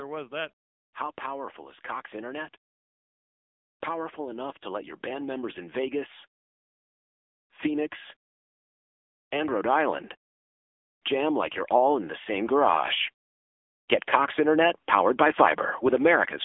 was that. How powerful is Cox Internet? Powerful enough to let your band members in Vegas, Phoenix, and Rhode Island jam like you're all in the same garage. Get Cox Internet powered by fiber with America's